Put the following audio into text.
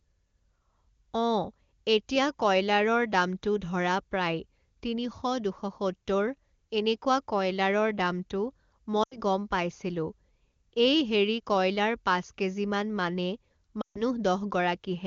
অঁ এতিয়া কয়লাৰৰ দামটো ধৰা প্ৰায় তিনিশ দুশ সত্তৰ এনেকুৱা কয়লাৰৰ দামটো মই গম পাইছিলোঁ এই হেৰি কয়লাৰ পাঁচ কেজিমান মানে মানুহ দহগৰাকীহে